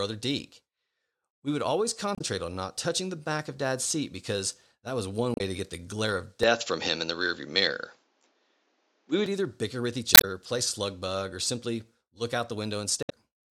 brother Deke. We would always concentrate on not touching the back of dad's seat because that was one way to get the glare of death from him in the rearview mirror. We would either bicker with each other, play slug bug, or simply look out the window and stare.